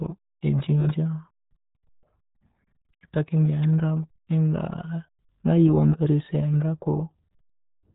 e Jinja, ngathaka engaghenda enga ngayighoma erisaghendaku